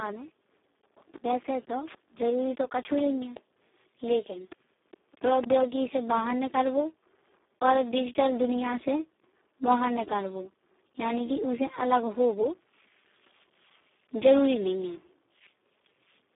लाने वैसे तो जरूरी तो कछु नइया। लेकिन प्रोद्योगिकी से बाहर निकलबो और डिजिटल दुनिया से बाहर। निकलबो यानी कि उसे अलग होवो जरूरी नइया।